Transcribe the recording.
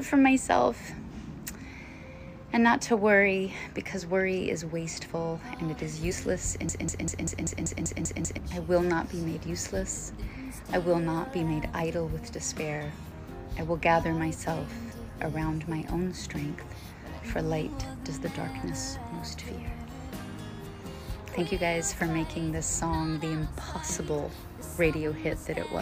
for myself and not to worry because worry is wasteful and it is useless in I will not be made useless. I will not be made idle with despair. I will gather myself around my own strength for light does the darkness most fear. Thank you guys for making this song the impossible radio hit that it